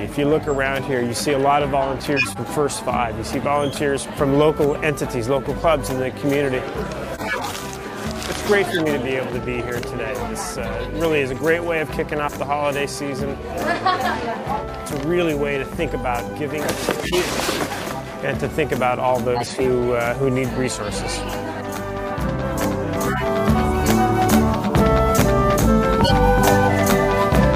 If you look around here, you see a lot of volunteers from First Five. You see volunteers from local entities, local clubs in the community. It's great for me to be able to be here today. This uh, really is a great way of kicking off the holiday season. It's a really way to think about giving and to think about all those who, uh, who need resources.